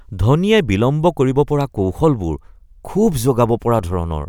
ধোনীয়ে বিলম্ব কৰিব পৰা কৌশলবোৰ ক্ষোভ জগাব পৰা ধৰণৰ